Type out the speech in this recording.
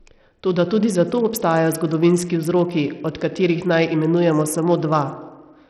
Toda tudi za to obstajajo zgodovinski vzroki, od katerih naj imenujemo samo dva.